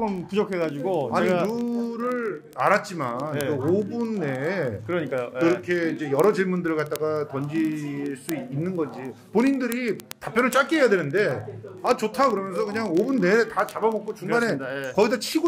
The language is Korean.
조금 부족해가지고 아니 제가 룰을 알았지만 네. 그 5분 내에 그러니까요. 예. 그렇게 이제 여러 질문들을 갖다가 던질 수 있는 건지 본인들이 답변을 짧게 해야 되는데 아 좋다 그러면서 그냥 5분 내에 다 잡아먹고 중간에 그 거기다 치고